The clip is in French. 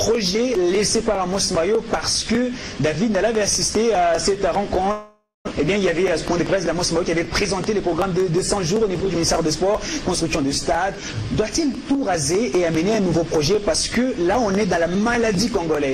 projet laissé par Amos Mayo parce que David Nala avait assisté à cette rencontre Eh bien, il y avait à ce point de presse d'Amos Mayo qui avait présenté les programmes de 200 jours au niveau du ministère des Sports, construction de stade. Doit-il tout raser et amener un nouveau projet parce que là, on est dans la maladie congolaise